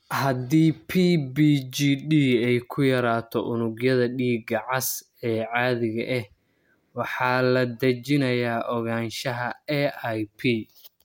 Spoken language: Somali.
Haddii PBGD ay ku yaraato unugyada dhiiga cas ee caadiga ah, waxaa la dejinayaa ogaanshaha AIP.